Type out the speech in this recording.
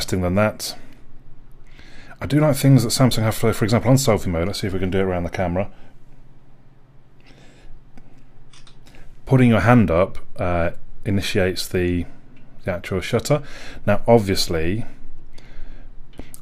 testing than that. I do like things that Samsung have, for, for example, on selfie mode. Let's see if we can do it around the camera. putting your hand up uh, initiates the, the actual shutter. Now, obviously,